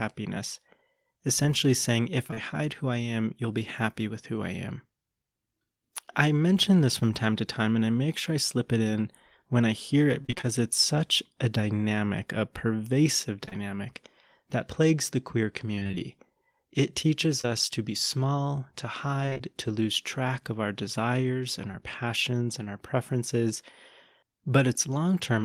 happiness. Essentially saying, if I hide who I am, you'll be happy with who I am. I mention this from time to time and I make sure I slip it in when I hear it because it's such a dynamic, a pervasive dynamic that plagues the queer community. It teaches us to be small, to hide, to lose track of our desires and our passions and our preferences. But its long term